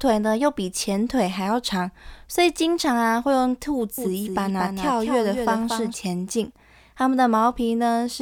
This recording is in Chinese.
腿呢又比前腿还要长，所以经常啊会用兔子一般啊跳跃的方式前进。它们的毛皮呢是